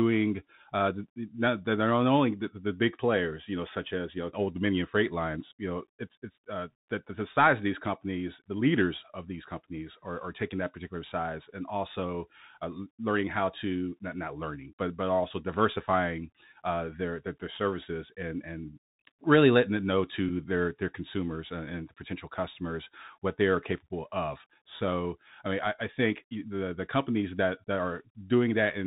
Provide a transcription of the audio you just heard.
doing uh, that are not only the, the, big players, you know, such as you know Old Dominion Freight Lines. You know, it's it's uh, that the size of these companies, the leaders of these companies are, are taking that particular size and also uh, learning how to not not learning, but but also diversifying uh, their their services and and really letting it know to their their consumers and, and the potential customers what they are capable of. So, I mean, I, I, think the the companies that that are doing that and